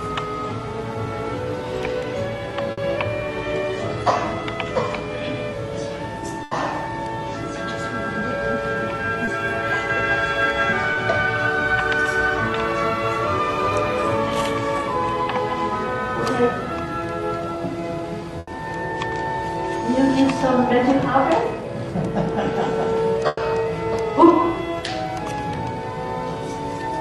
American Opera